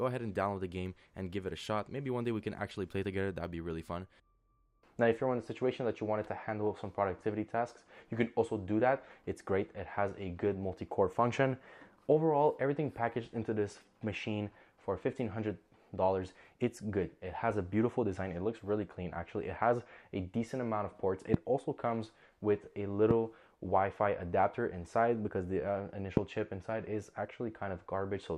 Go ahead and download the game and give it a shot. Maybe one day we can actually play together. That'd be really fun. Now, if you're in a situation that you wanted to handle some productivity tasks, you can also do that. It's great. It has a good multi-core function. Overall, everything packaged into this machine for 1500 dollars it's good it has a beautiful design it looks really clean actually it has a decent amount of ports it also comes with a little wi-fi adapter inside because the uh, initial chip inside is actually kind of garbage so